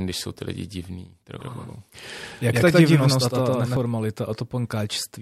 když jsou ty lidi divní trochu. Mhm. Jak ta divnost a ta neformalita a to pankáčství